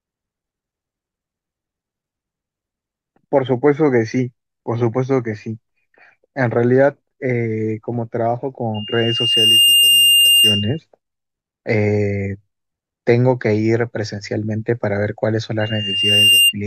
Por supuesto que sí, por supuesto que sí. En realidad, eh, como trabajo con redes sociales y comunicaciones, eh, tengo que ir presencialmente para ver cuáles son las necesidades del